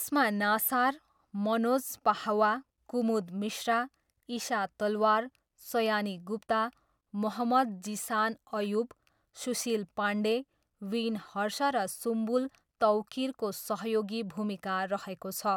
यसमा नासार, मनोज पाहवा, कुमुद मिश्रा, ईशा तलवार, सयानी गुप्ता, मोहम्मद जिशान अयुब, सुशील पाण्डे, विन हर्ष र सुम्बुल तौकिरको सहयोगी भूमिका रहेको छ।